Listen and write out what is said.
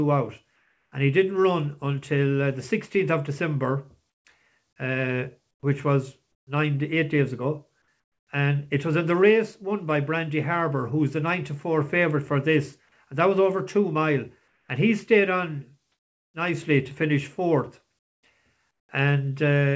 out. And he didn't run until uh, the 16th of December, uh, which was nine to eight days ago. And it was in the race won by Brandy Harbour, who's the 9 to 4 favourite for this. And that was over two mile. And he stayed on nicely to finish fourth. And uh,